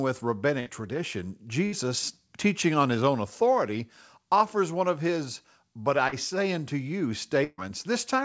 with rabbinic tradition, Jesus, teaching on his own authority, offers one of his but I say unto you statements, this time